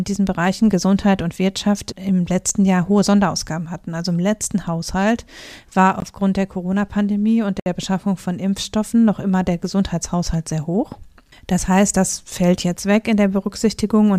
diesen Bereichen Gesundheit und Wirtschaft im letzten Jahr hohe Sonderausgaben hatten. Also im letzten Haushalt war aufgrund der Corona-Pandemie und der Beschaffung von Impfstoffen noch immer der Gesundheitshaushalt sehr hoch. Das heißt, das fällt jetzt weg in der Berücksichtigung und